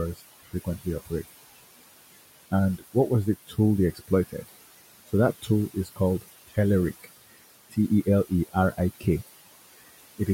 robbers frequently operate. And what was the tool they exploited? So that tool is called Telerik, T E L E R I K. It